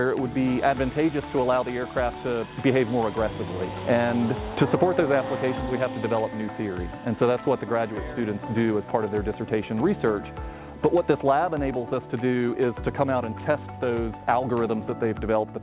it would be advantageous to allow the aircraft to behave more aggressively. And to support those applications, we have to develop new theory. And so that's what the graduate students do as part of their dissertation research. But what this lab enables us to do is to come out and test those algorithms that they've developed, the